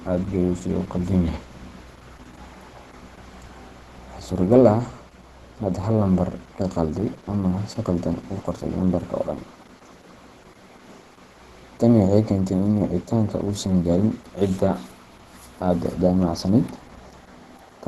suuragal ah inaad hal lambar ka khalday ama si khaldan u qortay lambarka oo dhan. Tani waxay keentay in wicitaanku uusan gaarin cidda aad damacsaneyd,